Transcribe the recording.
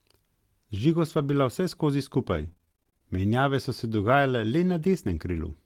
Z Žigo sva bila vseskozi skupaj, menjave so se dogajale le na desnem krilu.